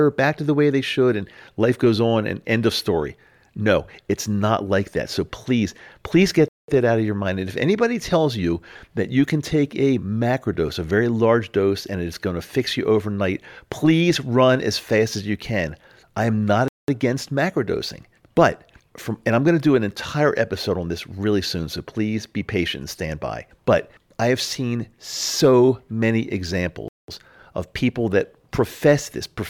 back to the way they should, and life goes on and end of story. No, it's not like that. So please, please get that out of your mind. And if anybody tells you that you can take a macrodose, a very large dose, and it's going to fix you overnight, please run as fast as you can. I am not against macrodosing, but from, and I'm going to do an entire episode on this really soon, so please be patient and stand by. But I have seen so many examples of people that profess this, profess